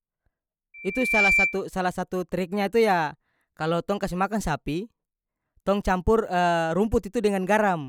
itu salah satu triknya tu yah kalo tong kase makang sapi tong campur rumput itu dengan garam